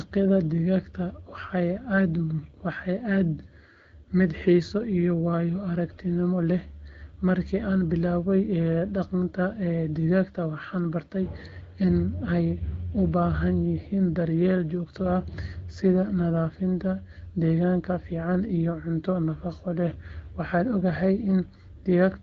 dhaqidda digaagga waxay ahayd mid xiiso iyo waayo-aragnimo leh markii aan bilaabay dhaqidda digaagga waxaan bartay in ay u baahan yihiin daryeel joogto ah sida nadaafadda deegaan fiican iyo cunto nafaqo leh waxaan ogaaday in digaaggu